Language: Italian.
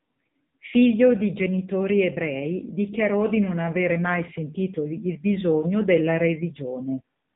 Figlio di genitori ebrei, dichiarò di "non avere mai sentito il bisogno della religione".